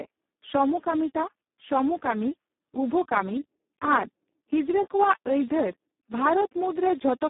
ᱥᱚᱢᱚᱠᱟᱢᱤᱱᱟ, ᱥᱚᱢᱚᱠᱟᱢᱤ, ᱩᱵᱷᱚᱠᱟᱢᱤ ᱟᱨ ᱦᱤᱡᱲᱟᱹ ᱠᱚᱣᱟᱜ ᱟᱹᱭᱫᱷᱟᱹᱨ ᱵᱷᱟᱨᱚᱛ ᱢᱩᱫᱨᱮ ᱡᱷᱚᱛᱚᱠᱷᱚᱱ